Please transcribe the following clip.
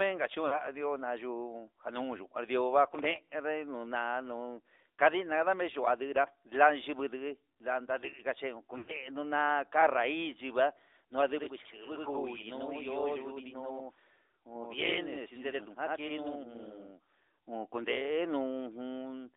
kachionra yuu ndayu anduidio nayo nakonde he nini nunra nuu, kadii name nee yua nruda lan yukun yuu ndankache ndanuna kanra na hi yuva'a naguiki chi nuyu uhi no yuu nondi no'o vienes chi nendugajan keno'o jun okunu ujun